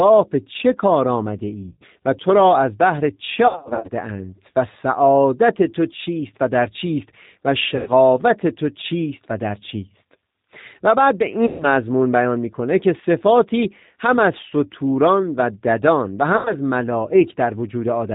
به چه کار آمده ای و تو را از بحر چه آورده اند و سعادت تو چیست و در چیست و شقاوت تو چیست و در چیست و بعد به این مضمون بیان میکنه که صفاتی هم از سطوران و ددان و هم از ملائک در وجود آدمی